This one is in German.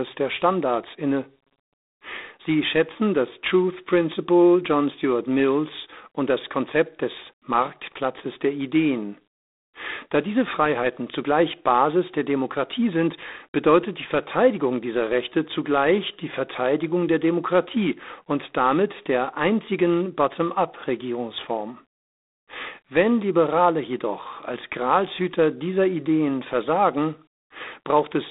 der Standards inne. Sie schätzen das Truth Principle John Stuart Mills und das Konzept des Marktplatzes der Ideen, da diese Freiheiten zugleich Basis der Demokratie sind, bedeutet die Verteidigung dieser Rechte zugleich die Verteidigung der Demokratie und damit der einzigen Bottom-up-Regierungsform. Wenn Liberale jedoch als Gralshüter dieser Ideen versagen, braucht es